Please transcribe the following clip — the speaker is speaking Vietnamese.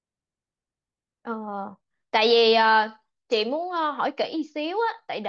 Ờ, tại vì ờ, chị muốn ờ, hỏi kỹ xíu á, tại